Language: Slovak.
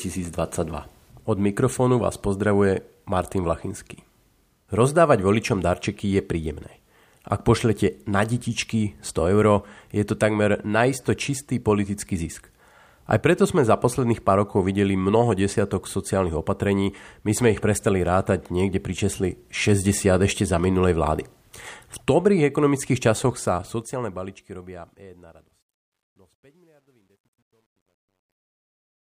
2022. Od mikrofónu vás pozdravuje Martin Vlachinský. Rozdávať voličom darčeky je príjemné. Ak pošlete na detičky 100 eur, je to takmer najisto čistý politický zisk – aj preto sme za posledných pár rokov videli mnoho desiatok sociálnych opatrení, my sme ich prestali rátať, niekde pričesli 60 ešte za minulej vlády. V dobrých ekonomických časoch sa sociálne balíčky robia e jedna radosť. No s 5 miliardovým deficitom to začína byť ťažšie.